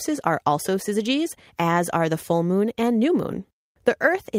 are also syzygies, as are the full moon and new moon. The Earth